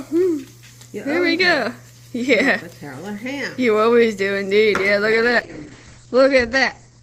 Hmm. There we go. Yeah. You always do indeed. Yeah, look at that. Look at that.